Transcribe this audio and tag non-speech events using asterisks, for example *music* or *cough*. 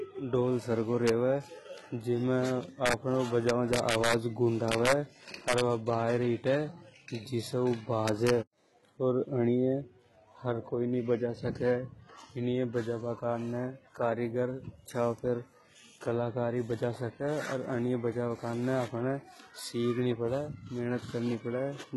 ढोल सरका रेवे जीमे आवाज गुंडावे जिसे आवाज बायरे हीट। *noise* अन्यीय हर कोई नि बजा सके अन्य बजा बा करने कारीगर। या फेर कलाकार छावे अनीय बजा बा करने आपने शिख नि पड़े। मेहनत करनी पड़े।